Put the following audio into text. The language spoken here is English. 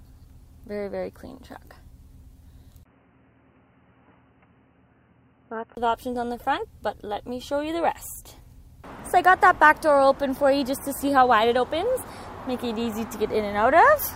Very, very clean truck. Lots of options on the front, but let me show you the rest. So I got that back door open for you just to see how wide it opens. Make it easy to get in and out of.